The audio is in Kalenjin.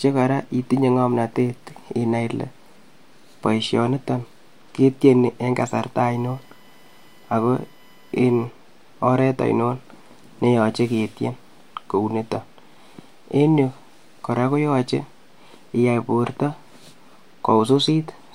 kora itinye ngomnotet inai kole boisyonitok ketyeni eng kasarta ingiro ako en oret ingiro ne yachei ketyen kounitok. En yu kora koyachei iyai borto kowisisit